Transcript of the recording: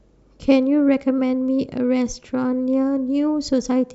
Can YOU recommend Me A Restaurant near New Society